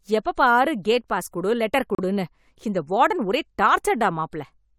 எப்போ பாரு gate pass குடு, லெட்டர் குடுனு, இந்த வார்டன் ஒரே டார்ச்சர் டா மாப்ள